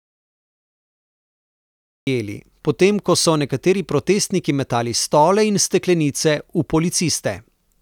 prijeli, potem ko so nekateri protestniki metali stole in steklenice v policiste.